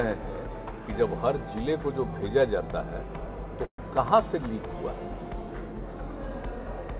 हैं कि जब हर जिले को जो भेजा जाता है तो कहाँ से लीक हुआ